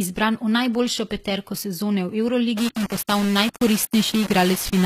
izbran v najboljšo peterko sezone v evroligi in postal najkoristnejši igralec